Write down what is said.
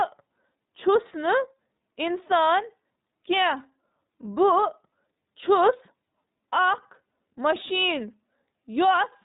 چُھس نہٕ اِنسان، بہٕ چُھس اکھ مشین ییلہٕ